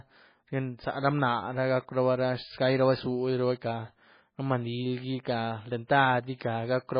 zara mna gac´ruba, gairaba zudyraba, ica ra mandil, ica dentary, gac´ruba